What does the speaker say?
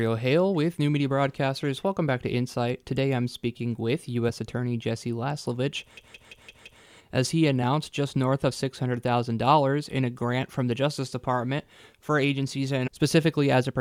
Hale with New Media Broadcasters. Welcome back to Insight. Today I'm speaking with U.S. Attorney Jesse Laslovich as he announced just north of $600,000 in a grant from the Justice Department for agencies and specifically as it